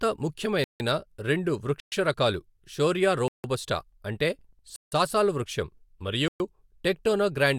ముఖ్యమైన రెండు వృక్ష రకాలు షోరియా రోబస్టా అంటే సాసాలవృక్షం మరియు టెక్టోనా